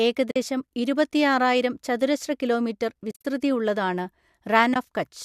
ഏകദേശം ഇരുപത്തിയാറായിരം ചതുരശ്ര കിലോമീറ്റർ വിസ്തൃതിയുള്ളതാണ്, റാൻ ഓഫ് കച്ച്.